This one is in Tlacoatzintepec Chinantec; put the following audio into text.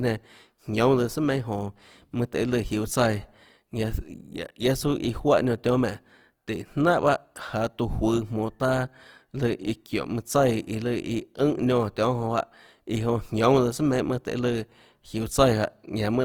nenã jiónâ tsøã sùà meinhâ jonå mønâ tøhê lùã jiuå tsaíã ñanã guiaâ suâ iã juáhã niónã tionhâ ménå tùhå jnánhà bahâ jaå tuã juøå jmonå taâ lùã iã çiónhå jmaønâ tsaíã lùã iã ùnhã niónã tionhâ juáhã iã jonã jiónâ tsøã sùà meinhâ mønâ tøhê lùã jiuå tsaíãdehâ ñanã mønâ